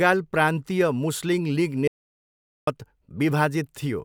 प्रान्तीय मुस्लिम लिग मत विभाजित थियो।